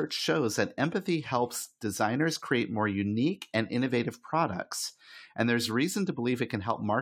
shows that empathy helps designers create more unique and innovative products. And there's reason to believe it can help